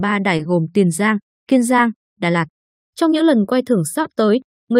ba đài gồm Tiền Giang, Kiên Giang, Đà Lạt. Trong những lần quay thưởng sắp tới, người